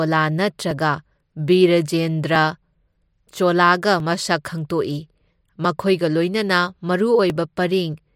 ꯆꯣꯂ ꯅꯠꯇ꯭ꯔꯒ ꯕꯤꯔꯔꯖꯦꯟꯗ꯭ꯔ ꯆꯣꯂꯒ ꯃꯁꯛ ꯈꯪꯗꯣꯛꯏ, ꯃꯈꯣꯏꯒ ꯂꯣꯏꯅꯅ ꯃꯔꯨꯑꯣꯏꯕ ꯄꯔꯤꯡ